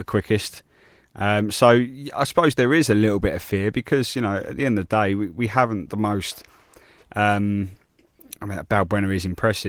quickest. Um, so I suppose there is a little bit of fear because, you know, at the end of the day, we, we haven't the most. Um, I mean, Balbuena is impressive,